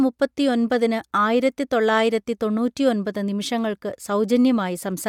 നൂറ്റിമുപ്പത്തിയൊൻപതിന് ആയിരത്തി തൊള്ളായിരത്തി തൊണ്ണൂറ്റിയൊൻപത് നിമിഷങ്ങൾക്ക് സൗജന്യമായി